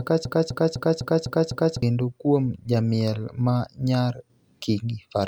Chakacha kendo kuom jamiel ma Nyar Kingi